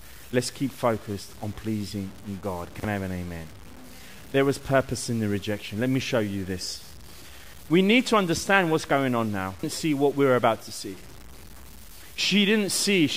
Let's keep focused on pleasing God. Can I have an amen? There was purpose in the rejection. Let me show you this. We need to understand what's going on now and see what we're about to see. She didn't see, she